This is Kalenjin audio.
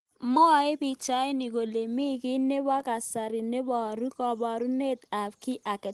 Mwae pichainik kole mi ki nebo kasari neborye kaborunet ab ki age